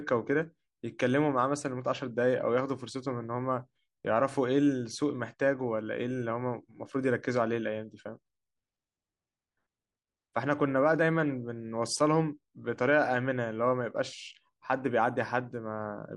وكده يتكلموا معاه مثلا لمدة عشر دقايق أو ياخدوا فرصتهم إن هما يعرفوا إيه السوق محتاجه ولا إيه اللي هما المفروض يركزوا عليه الأيام دي فاهم فإحنا كنا بقى دايما بنوصلهم بطريقة آمنة اللي هو ما يبقاش حد بيعدي حد ما